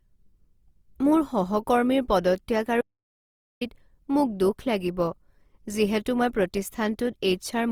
মোৰ সহকৰ্মীৰ পদত্যাগ আৰু অনুপস্থিতিত মোক দুখ লাগিব যিহেতু মই প্ৰতিষ্ঠানটোত এইচআৰ